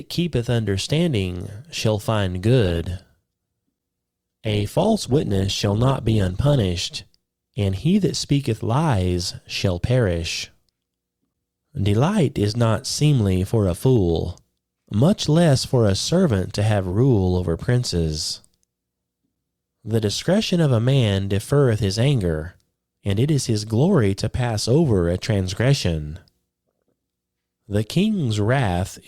keepeth understanding shall find good. A false witness shall not be unpunished, and he that speaketh lies shall perish. Delight is not seemly for a fool, much less for a servant to have rule over princes. The discretion of a man deferreth his anger, and it is his glory to pass over a transgression. The king's wrath